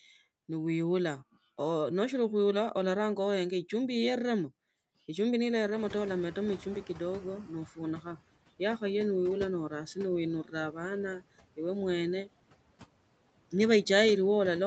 no wiala. Nashiri khuila ularanga uenge chumvi ienemo chumi nesi eremo ulametamo echumbi kidogo nofunikha ya khaiya ne winula noraasi newinura bana ibe mwene niba echai ilio ulalomba